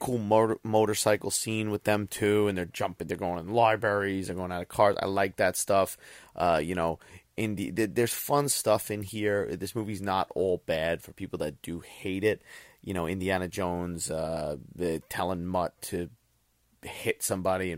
cool motor, motorcycle scene with them too, and they're jumping, they're going in libraries, they're going out of cars. I like that stuff. Uh, you know, indie, the, there's fun stuff in here. This movie's not all bad for people that do hate it. You know, Indiana Jones uh, telling Mutt to hit somebody and